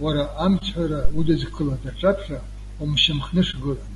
уара амцҳәара удызкылаз рҿаԥхьа умшьамхнышгылан.